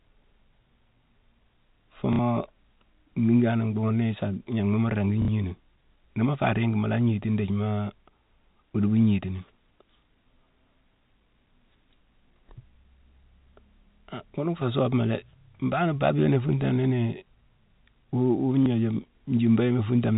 Foo moo nhingi hani bhunghune ni sa-gnanghma mu ringi gni nini. Ni mu féé a ringima, mu la gniti ndhéthimaa mu duubune gniti nini. Han ghune nfé soobama la dé; mbhangh babiyone i funtame nini wu-wu njiibo yéme i funtame